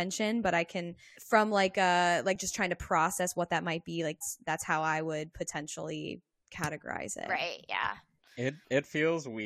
intention, but I can from like uh like just trying to process what that might be, like that's that's how I would potentially categorize it. Right, yeah. It it feels